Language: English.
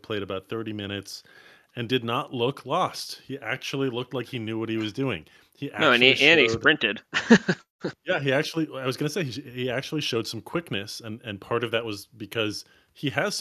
played about 30 minutes and did not look lost. He actually looked like he knew what he was doing. He no, and he, showed, and he sprinted. yeah, he actually. I was gonna say he, he actually showed some quickness, and and part of that was because he has